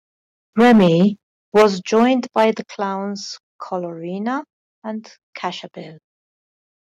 "Remi" was joined by the clowns "Colorina" and "Cascabel".